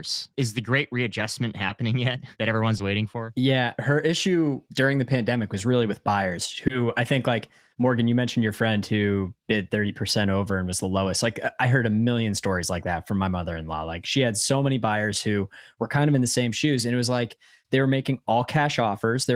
Is the great readjustment happening yet that everyone's waiting for? Yeah, her issue during the pandemic was really with buyers who I think, like Morgan, you mentioned your friend who bid 30% over and was the lowest. Like, I heard a million stories like that from my mother in law. Like, she had so many buyers who were kind of in the same shoes, and it was like, they were making all cash offers. They